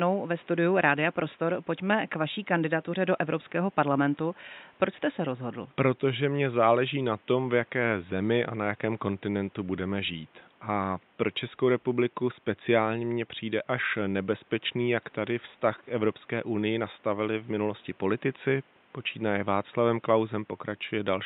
mnou ve studiu Rádia Prostor. Pojďme k vaší kandidatuře do Evropského parlamentu. Proč jste se rozhodl? Protože mě záleží na tom, v jaké zemi a na jakém kontinentu budeme žít. A pro Českou republiku speciálně mně přijde až nebezpečný, jak tady vztah k Evropské unii nastavili v minulosti politici, počínaje Václavem Klausem, pokračuje